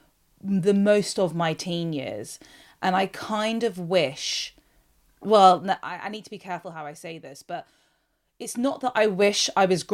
the most of my teen years. And I kind of wish, well, I need to be careful how I say this, but it's not that I wish I was